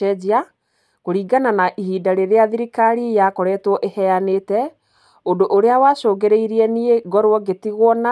ngĩenjia kũringana na ihinda rĩrĩa thirikari yakoretwo ĩheanĩte. Ũndũ ũrĩa wacũngĩrĩirie niĩ ngorwo ngĩtigwo na